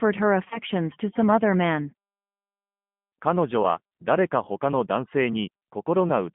her affections to some other man. 彼女は誰か他の男性に心が移